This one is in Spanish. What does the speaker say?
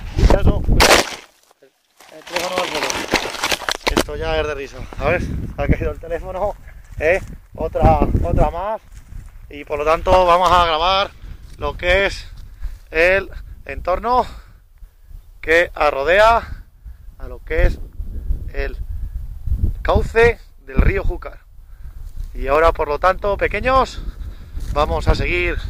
eso. El teléfono Esto ya es de risa, ¿sabes? Ha caído el teléfono, otra, otra más y por lo tanto vamos a grabar lo que es el entorno que arrodea a lo que es el cauce del río Júcar y ahora por lo tanto pequeños vamos a seguir